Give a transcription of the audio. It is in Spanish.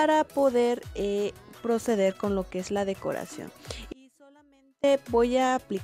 para poder eh, proceder con lo que es la decoración voy a aplicar